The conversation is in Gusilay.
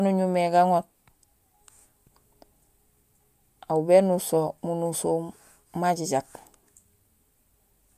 uñumé gaŋoot, aw bénuso munusowum majajak